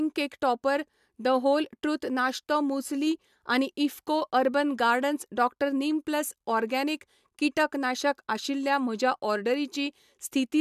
cake topper, the whole truth नाश्तो muesli आनी IFFCO urban gardens Dr neem plus organic कीटकनाशक आशिल्ल्या म्हज्या ऑर्डरीची स्थिती